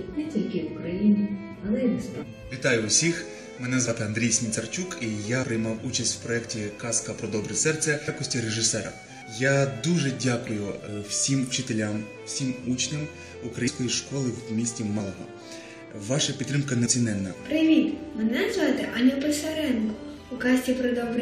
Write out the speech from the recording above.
не тільки в Україні, але й в Іспанії. Вітаю усіх! Мене звати Андрій Сніцарчук, і я приймав участь в проєкті Казка про добре серце якості режисера. Я дуже дякую е, всім вчителям, всім учням української школи в місті Малого. Ваша підтримка неоціненна. Привіт! Мене звати Аня Писаренко. У касті про добре